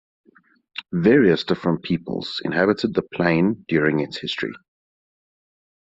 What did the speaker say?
Various different peoples inhabited the plain during its history.